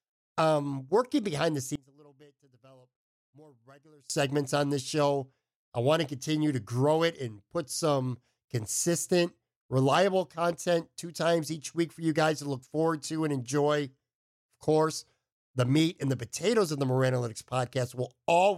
Um, working behind the scenes a little bit to develop more regular segments on this show. I want to continue to grow it and put some consistent, reliable content two times each week for you guys to look forward to and enjoy. Of course, the meat and the potatoes of the Moran-Alytics podcast will always